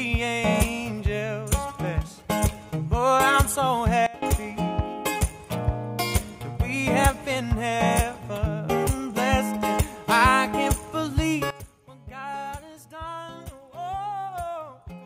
the angel's best. Boy, I'm so happy that we have been heaven blessed. I can't believe what God has done. Oh, look